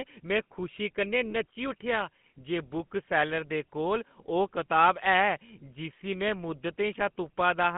में खुशी कन्नै नच्ची उट्ठेआ जे बुकसैल्लर दे कोल ओह् कताब है जिस्सी में मुद्दतें शा तुप्पा दा